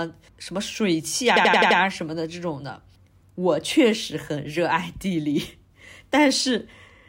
什么水汽啊，什么的这种的。我确实很热爱地理，但是